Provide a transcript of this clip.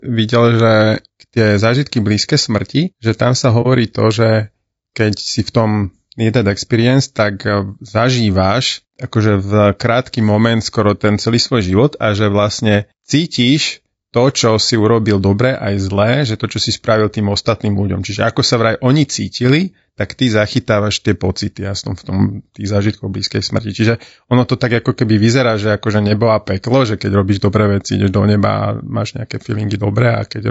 viděl, že ty zážitky blízké smrti, že tam se hovorí to, že keď si v tom ten experience, tak eh, zažíváš akože v krátký moment skoro ten celý svoj život a že vlastne cítiš to, čo si urobil dobre aj zlé, že to, čo si spravil tým ostatným ľuďom. Čiže ako sa vraj oni cítili, tak ty zachytávaš tie pocity ja som v tom tých zážitkov blízkej smrti. Čiže ono to tak ako keby vyzerá, že akože nebo a peklo, že keď robíš dobré veci, ideš do neba a máš nejaké feelingy dobré a keď